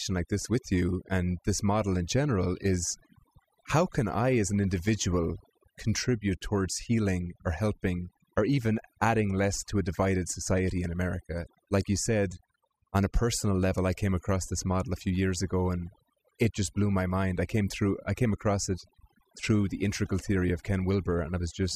like this with you and this model in general is how can I, as an individual, contribute towards healing or helping or even adding less to a divided society in America? Like you said, on a personal level, I came across this model a few years ago and it just blew my mind. I came through, I came across it through the integral theory of Ken Wilber, and I was just